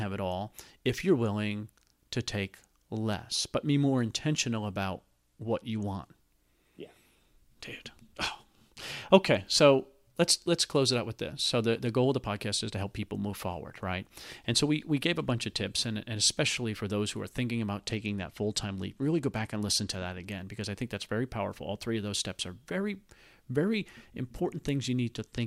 have it all if you're willing to take less, but be more intentional about what you want. Yeah. Dude. Oh. Okay, so let's let's close it out with this. So the, the goal of the podcast is to help people move forward, right? And so we, we gave a bunch of tips and, and especially for those who are thinking about taking that full time leap, really go back and listen to that again because I think that's very powerful. All three of those steps are very very important things you need to think